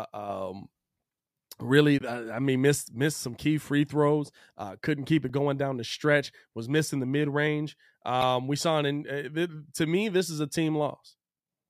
uh, um, really, uh, I, mean, missed missed some key free throws. Uh, couldn't keep it going down the stretch. Was missing the mid range. Um, we saw an. Uh, to me, this is a team loss